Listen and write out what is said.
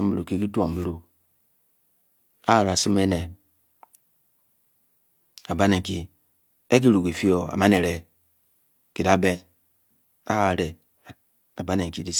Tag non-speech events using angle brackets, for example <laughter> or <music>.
byiru ké kitwom byirú. a daisime éné a'bané nki. e-kyiru kifi-o <unintelligible> kida bēn a'eve a'eve a'ba ne uki. dyici